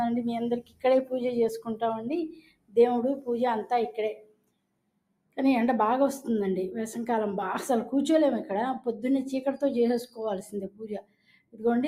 మీ అందరికి ఇక్కడే పూజ చేసుకుంటామండి దేవుడు పూజ అంతా ఇక్కడే కానీ ఎండ బాగా వస్తుందండి వేసంకాలం బాగా అసలు కూర్చోలేము ఇక్కడ పొద్దున్నే చీకటితో చేసేసుకోవాల్సిందే పూజ ఇదిగోండి